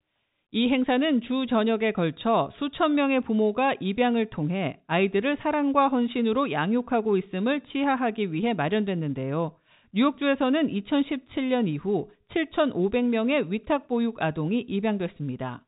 이 행사는 주 저녁에 걸쳐 수천 명의 부모가 입양을 통해 아이들을 사랑과 헌신으로 양육하고 있음을 치하하기 위해 마련됐는데요. 뉴욕주에서는 2017년 이후 7,500명의 위탁보육 아동이 입양됐습니다.